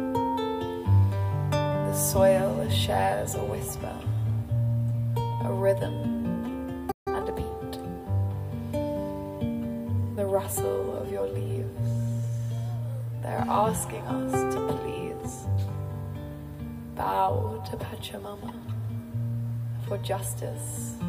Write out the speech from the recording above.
The soil shares a whisper, a rhythm, and a beat. The rustle of your leaves, they're asking us to please bow to Pachamama for justice